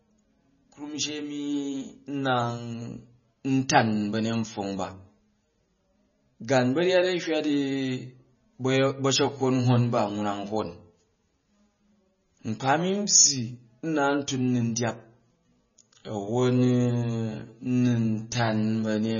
krum ji a̱mi n na n tan ba̱ryet nptwong ba, gan ba̱ryyat a̱hywa di ba̱shekkwot nhwon ba nwrong hwon nkpa mi n byyi n na ntun ndyap a̱won n nun tan ba̱nyet